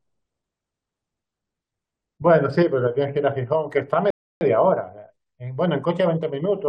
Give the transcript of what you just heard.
Bueno, sí, pero tienes que ir a Gijón, que está a media hora. ¿eh? En- bueno, en coche a 20 minutos,